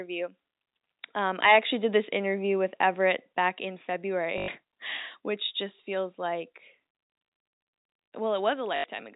interview. Um, I actually did this interview with Everett back in February, which just feels like, well, it was a lifetime